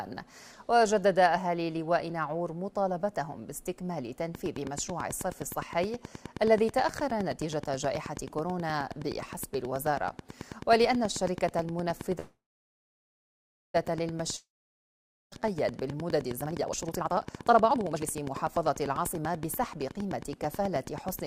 وجدد أهالي لواء ناعور مطالبتهم باستكمال تنفيذ مشروع الصرف الصحي الذي تأخر نتيجة جائحة كورونا بحسب الوزارة ولأن الشركة المنفذة للمشروع تتقيد بالمدد الزمنية وشروط العطاء طلب عضو مجلس محافظة العاصمة بسحب قيمة كفالة حسن التنفيذ